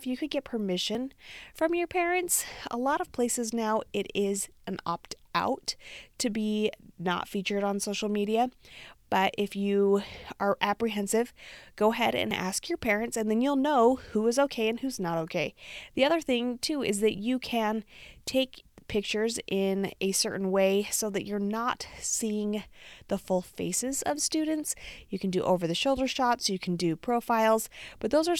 you could get permission from your parents. A lot of places now it is an opt out to be not featured on social media, but if you are apprehensive, go ahead and ask your parents, and then you'll know who is okay and who's not okay. The other thing, too, is that you can take pictures in a certain way so that you're not seeing the full faces of students. You can do over the shoulder shots, you can do profiles, but those are